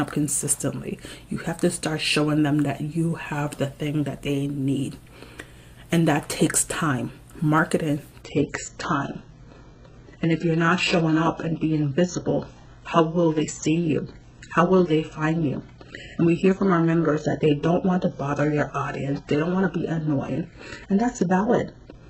up consistently. You have to start showing them that you have the thing that they need. And that takes time. Marketing takes time. And if you're not showing up and being visible, how will they see you? How will they find you? And we hear from our members that they don't want to bother their audience, they don't want to be annoying, and that's valid.